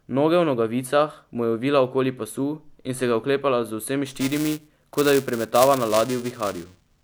Noge v nogavicah mu je ovila okoli pasu in se ga oklepala z vsemi štirimi, kot da ju premetava na ladji v viharju.